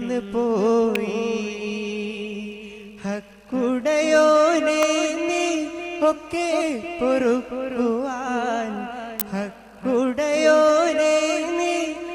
പോയി ഹക്കുടയോനെ ഒക്കെ പൊറുക്കുവാൻ ഹക്കുടയോനെ